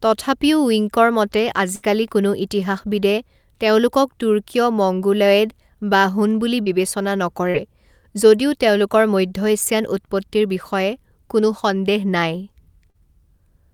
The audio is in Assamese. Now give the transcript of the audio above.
তথাপিও উইঙ্কৰ মতে আজিকালি কোনো ইতিহাসবিদে তেওঁলোকক তুৰ্কীয় মঙ্গোলয়েড বা হুন বুলি বিবেচনা নকৰে যদিও তেওঁলোকৰ মধ্য এছিয়ান উৎপত্তিৰ বিষয়ে কোনো সন্দেহ নাই।